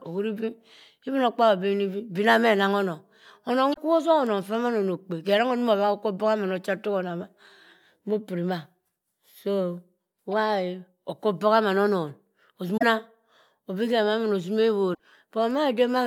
ohuri bii ibinokpabi obeni bii bina ghe anangho onong. onong kwo osoha onon. famman odokpeh, herang inimo bhahi okwo boha mann ochatok onah ma? Mopurima so waa e okwo boha mann onon ozima obi mamann ozimeh owori. but madi den mah